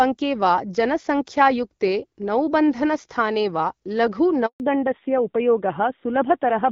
वङ्के वा जनसङ्ख्यायुक्ते नौबन्धनस्थाने वा लघु नौदण्डस्य उपयोगः सुलभतरः